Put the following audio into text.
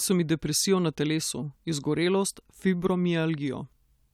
so mi depresijo na telesu, izgorelost, fibromialgijo.